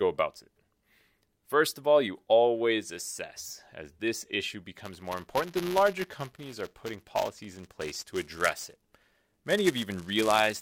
go about it. First of all, you always assess, as this issue becomes more important than larger companies are putting policies in place to address it. Many have even realized